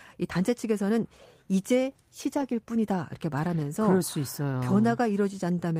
이 단체 측에서는 이제 시작일 뿐이다 이렇게 말하면서 변화가 이루어지지 않다면은